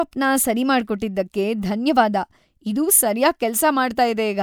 ಸರಿಮಾಡ್ಕೊಟ್ಟಿದ್ದಕ್ಕೆ ಧನ್ಯವಾದ. ಇದು ಸರ್ಯಾಗ್ ಕೆಲ್ಸ ಮಾಡ್ತಾ ಇದೆ ಈಗ.